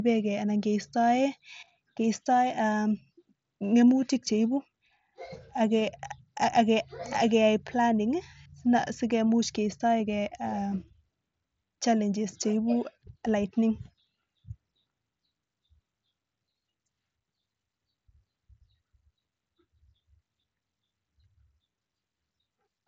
keribengei anan keistoyen ngemutik cheibu akeyai planning sikemuch kestaengei challenges cheibu l ightning